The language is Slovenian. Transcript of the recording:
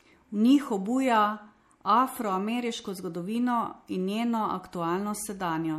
V njih obuja afroameriško zgodovino in njeno aktualno sedanjost.